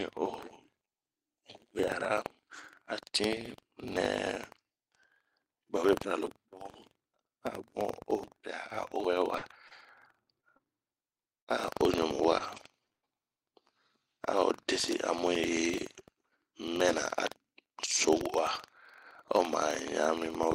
A tin ne a bongon o piria a owɛwa, a o ɲu muwa,a o desi amu yi mɛna ,a souwa ao ma ɲanmi mawɛ